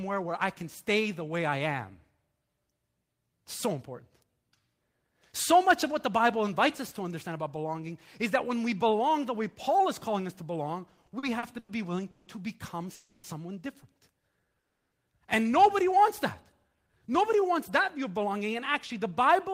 where I can stay the way I am. So important. So much of what the Bible invites us to understand about belonging is that when we belong the way Paul is calling us to belong, we have to be willing to become someone different. And nobody wants that. Nobody wants that view of belonging. And actually, the Bible,